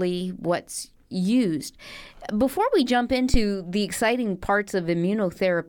really what's used. Before we jump into the exciting parts of immunotherapy,